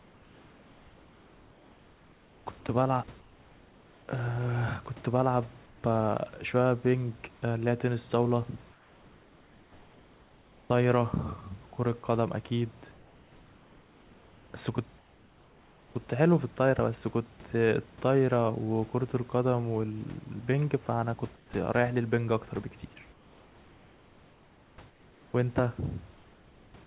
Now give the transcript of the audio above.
كنت بلعب آه كنت بلعب آه شويه بينج آه، اللي هي تنس طاوله طايره كره قدم اكيد بس كنت كنت حلو في الطايره بس كنت الطايره وكره القدم والبينج فانا كنت رايح للبينج اكتر بكتير وانت